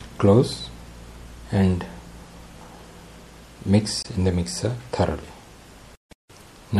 close and mix in the mixer thoroughly.